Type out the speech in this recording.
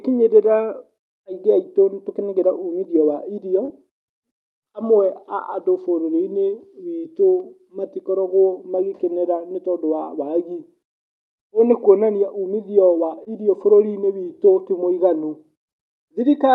kinyĩrĩra aingĩ aitũ nĩ tũkenagĩrĩra ũmithio wa irio, amwe a andũ bũrũri-inĩ witũ matikoragwo magĩkenerera nĩ tondũ wa wagi. Ũũ nĩ kuonania atĩ umithio wa irio bũrũri-inĩ witũ ti mũiganu. Thirikari,